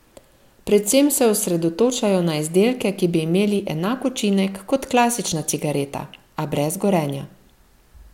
Predvsem se osredotočajo na izdelke, ki bi imeli enak učinek kot klasična cigareta, a brez gorenja.